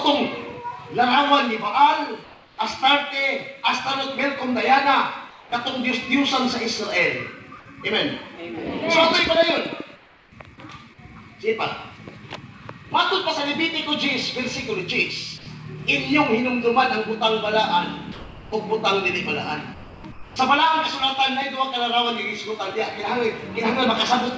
Notong larawan ni Baal, Astarte, Astaroth, Melkom, Diana, katong Diyos-Diyosan sa Israel. Amen. Amen. So ito'y pala yun. Sipa. Matod pa sa Levitico 10, versikulo 10, inyong hinumduman ang butang balaan o butang dili balaan. Sa balaang kasulatan na duwa ka larawan ni isgutan diya kinahanglan kailangan makasabot